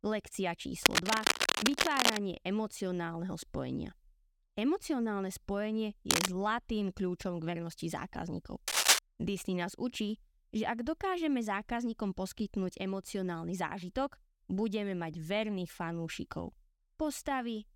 Lekcia číslo 2. Vytváranie emocionálneho spojenia. Emocionálne spojenie je zlatým kľúčom k vernosti zákazníkov. Disney nás učí, že ak dokážeme zákazníkom poskytnúť emocionálny zážitok, budeme mať verných fanúšikov. Postavy